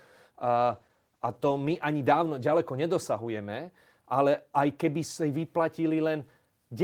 A, a to my ani dávno ďaleko nedosahujeme, ale aj keby si vyplatili len